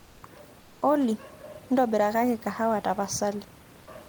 olly ntobirakaki kahawa tapasali